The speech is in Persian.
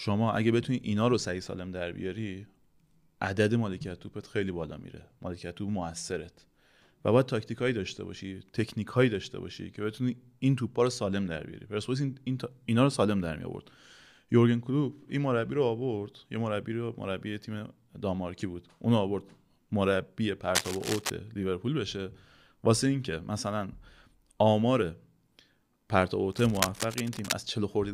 شما اگه بتونی اینا رو سعی سالم در بیاری عدد مالکیت توپت خیلی بالا میره مالکیت توپ موثرت و باید تاکتیک هایی داشته باشی تکنیک هایی داشته باشی که بتونی این توپا رو سالم در بیاری این, اینا رو سالم در می آورد یورگن کلوپ این مربی رو آورد یه مربی رو مربی تیم دامارکی بود اون آورد مربی پرتاب اوت لیورپول بشه واسه اینکه مثلا آمار پرتاب اوت موفق این تیم از 40 خوردی